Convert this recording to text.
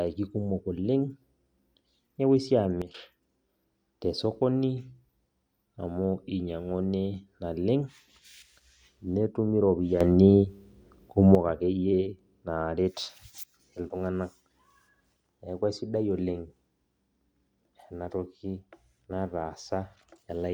idaiki kumok oleng, nepoi si amir tesokoni, amu inyang'uni naleng, netumi ropiyiani kumok akeyie naret iltung'anak. Neeku aisidai oleng enatoki nataasa ele